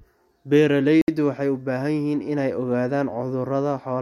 Beeraleydu waxay u baahan yihiin inay ogaadaan cudurrada